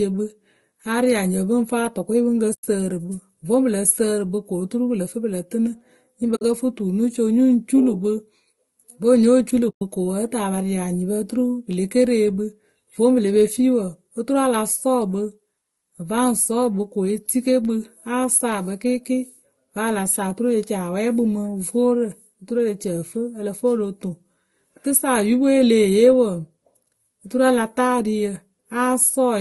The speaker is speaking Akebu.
kpǝ, a ria enyipǝ pǝ ŋ fǝ atʊkʊɩ pǝ ŋ kǝ sǝǝrǝ kpǝ. Vǝ́ pǝ lǝ sǝǝrɨ kpǝ ko oturu pǝ lǝ fǝ pǝ lǝ tɨnɨ nyǝ ŋ pǝ kǝ́ fǝ tu nɨ co nyǝ ŋ culu kpǝ. Vǝ́ nyo culu koǝ tɨ a pa ria enyipǝ oturu pǝ le ke re kpǝ. Voŋ nyo culu kpǝ ko wǝǝ, ǝ tɨ a pa ria enyipǝ oturu pǝ le ke re kpǝ. Voŋ pǝ le pe fii wǝǝ, oturu a lǎ sɔɔ kpǝ. Ǝ va ŋ sɔɔ kpǝ ko e tike kpǝ, a saa kpɑ kɩɩkɩɩ. Vǝ́ a la saa kpǝ oturu e le ci a wɛ kpǝ mɨ voorǝ oturu e le ci ǝ fǝ ;;q lǝ fǝ o lo toŋ. Rǝkɨsa oyupwe e leh yee wǝǝ, oturu a la taa eriyǝ, a sɔɔ